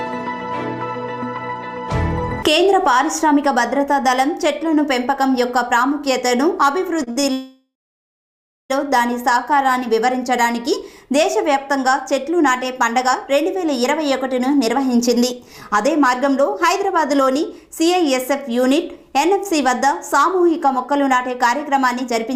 కేంద్ర పారిశ్రామిక భద్రతా దళం చెట్లను పెంపకం యొక్క ప్రాముఖ్యతను అభివృద్ధిలో దాని సహకారాన్ని వివరించడానికి దేశవ్యాప్తంగా చెట్లు నాటే పండగ రెండు వేల ఇరవై ఒకటిను నిర్వహించింది అదే మార్గంలో హైదరాబాదులోని సిఐఎస్ఎఫ్ యూనిట్ ఎన్ఎఫ్సి వద్ద సామూహిక మొక్కలు నాటే కార్యక్రమాన్ని